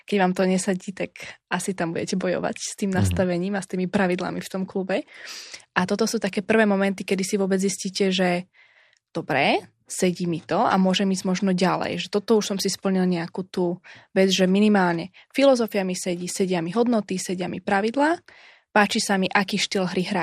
keď vám to nesadí, tak asi tam budete bojovať s tým mhm. nastavením a s tými pravidlami v tom klube. A toto sú také prvé momenty, kedy si vôbec zistíte, že dobre, sedí mi to a môžem ísť možno ďalej. Že toto už som si splnil nejakú tú vec, že minimálne filozofia mi sedí, sedia mi hodnoty, sedia mi pravidlá páči sa mi, aký štýl hry